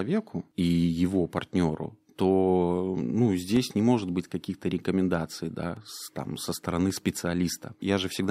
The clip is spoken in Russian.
человеку и его партнеру, то ну, здесь не может быть каких-то рекомендаций да, с, там, со стороны специалиста. Я же всегда